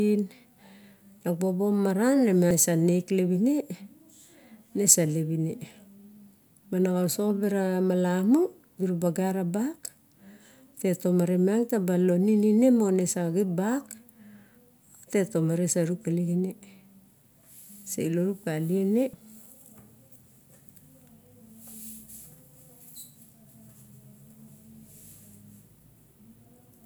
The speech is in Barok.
ne sa nek lep ine, nesa lep ine. Mana xasoxo bara malemu durana gara bak, tetomare sa niep kalixime, salorupaliene